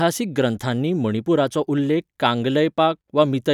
इतिहासीक ग्रंथांनी मणिपुराचो उल्लेख कांगलैपाक वा